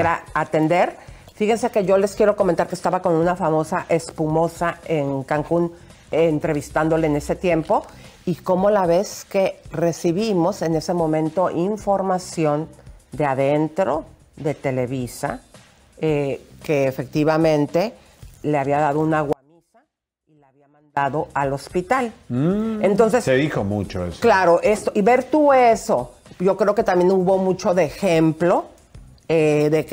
atender. Fíjense que yo les quiero comentar que estaba con una famosa espumosa en Cancún eh, entrevistándole en ese tiempo y cómo la vez que recibimos en ese momento información de adentro de Televisa eh, que efectivamente le había dado una mandado al hospital. Mm, Entonces. Se dijo mucho eso. Claro, esto. Y ver tú eso, yo creo que también hubo mucho de ejemplo eh, de que